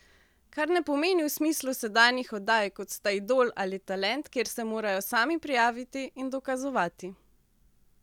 Kar ne pomeni v smislu sedanjih oddaj, kot sta Idol ali Talent, kjer se morajo sami prijaviti in dokazovati.